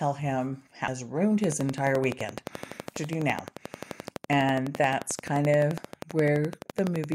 tell him how has ruined his entire weekend. to do now? And that's kind of where the movie